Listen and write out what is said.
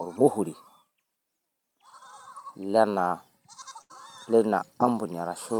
oluhuri leina ampuni ashu